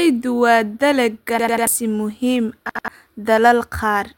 waa dalag ganacsi muhiim ah dalal qaar.